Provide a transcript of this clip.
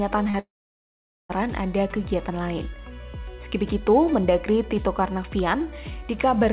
Hari lantaran ada kegiatan lain. Meski itu, Mendagri Tito Karnavian dikabarkan